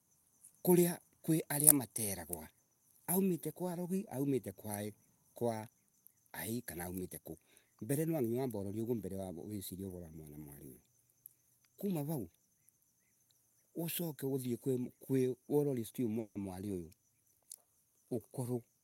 kuria kwi aria mategarwa. Aumite kwa arogi, aumite kwa aii kana aumite ku. Mbere nwanginya wambe urorie uguo mbere wisirie uroro wa mwanamwari huyu. Kuma vaa, usoke uthii kwikwi urorie mwanamwari Huyu, uko